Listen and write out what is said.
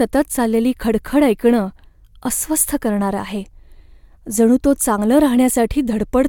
सतत चाललेली खडखड ऐकणं अस्वस्थ करणारं आहे, जणू तो चांगलं राहण्यासाठी धडपडतोय